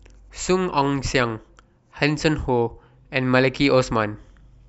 Song Ong Siang Hanson Ho and Maliki Osman